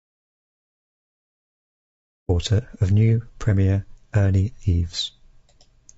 supporter of new Premier Ernie Eves.